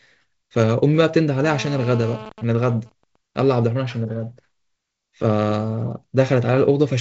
فامي بقى بتنده عليا عشان الغدا بقى هنتغدى يلا يا عبد الرحمن عشان نتغدى فدخلت على الاوضه